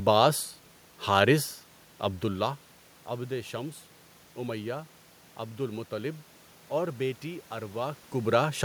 عباس، Harith, Abdullah, Abd Shams, Umayyah, Abdul Muttalib اور بیٹی Arwa کبرٰی